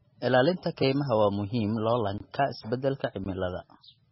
Ilaalinta kaymaha waa muhiim loolanka isbedelka cimilada.